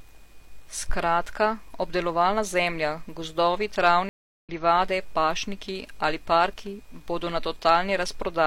Skratka, obdelovalna zemlja, gozdovi, travniki, livade, pašniki ali parki bodo na totalni razprodaji.